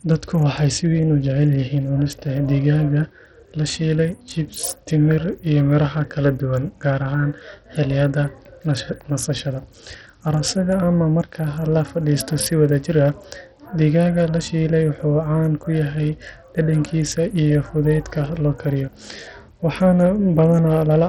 Dadku waxay si weyn u jecel yihiin cunista digaag la shiilay, chips, timir iyo miraha kala duwan, gaar ahaan xilliyada nasashada, aroosyada ama marka la fadhiisto si wadajir ah. Digaaga la shiilay wuxuu caan ku yahay dhadhankiisa iyo fudaydka loo kariyo, waxaana badanaa lala